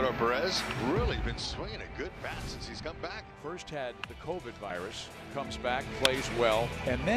Perez really been swinging a good bat since he's come back. First had the COVID virus, comes back, plays well, and then